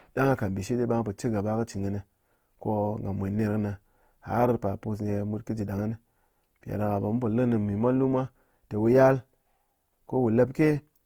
ɗang ghá kat nbɨshit be ghán po chigaba kɨ chɨn kɨni ko ghá mwen nikɨne har par pus koye mut kɨ ji kɨ dap ghán, mpiɗáɗake be mun po le kɨni mi mol nu mwa nté wu yal kowu lep ke